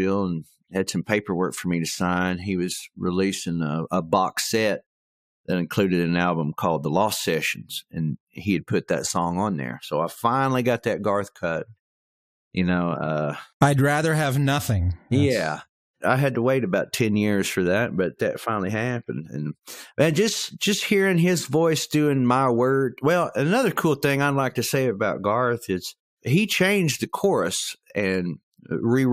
and had some paperwork for me to sign. He was releasing a, a box set that included an album called The Lost Sessions, and he had put that song on there. So I finally got that Garth cut. You know, uh, I'd rather have nothing. That's... Yeah, I had to wait about 10 years for that, but that finally happened. And man, just, just hearing his voice doing my word. Well, another cool thing I'd like to say about Garth is he changed the chorus and uh, rewrote